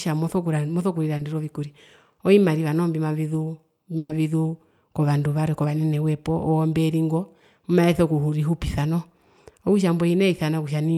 moso moso kurirandera ovikurya ovimariva noho mbimavizu mbimavizu kovandu varwe kovanene woye poo oomberi ngo mbumaveso kurihupisa noho okutja imbo hinee isana kutja